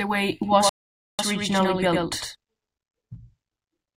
way it was originally built.